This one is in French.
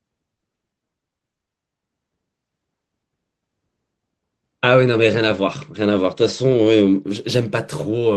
Ah oui, non, mais rien à voir, rien à voir. De toute façon, ouais, euh, j- j'aime pas trop